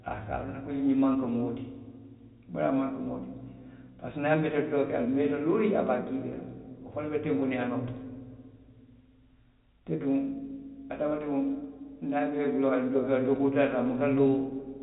a se a loŋ ko ñiŋ maŋ ke moo ti, biriŋ a maŋ ke moo ti, a si naa a miira ko meeta looriŋ a be a juubee la, wo fanaŋ be tenkundi a nooto ite duŋ niŋ a be looriŋ dookuu dulaa to a buka loo